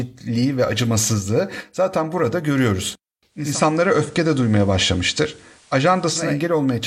vahşiliği ve acımasızlığı zaten burada görüyoruz. İnsanlara öfke de duymaya başlamıştır. Ajandasına engel olmaya